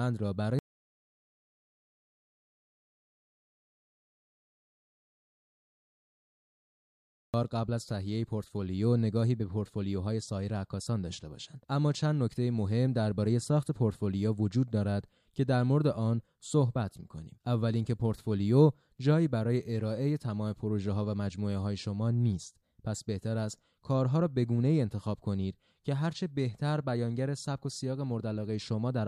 را برای کار قبل از تهیه پورتفولیو نگاهی به پورتفولیوهای سایر عکاسان داشته باشند اما چند نکته مهم درباره ساخت پورتفولیو وجود دارد که در مورد آن صحبت می کنیم. اول اینکه پورتفولیو جایی برای ارائه تمام پروژه ها و مجموعه های شما نیست. پس بهتر است کارها را بگونه ای انتخاب کنید که هرچه بهتر بیانگر سبک و سیاق مورد شما در